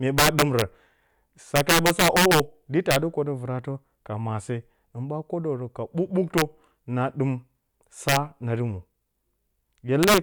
mye ɓa ɗɨmǝ. Sake a ɓǝ ǝ'ǝ di taa dɨ kwoɗǝ vɨratǝ ka maase. Hɨn ɓa kwoɗǝrǝ ka ɓuk-ɓuktǝ. hɨn ɓa ɗɨm sa na dɨ mwo. hye leyo